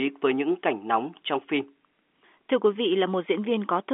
ý với những cảnh nóng trong phim. Thưa quý vị, là một diễn viên có thực